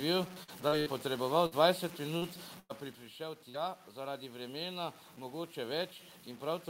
da bi potreboval dvajset minut, da bi prišel tja, zaradi vremena mogoče več, in prav toliko,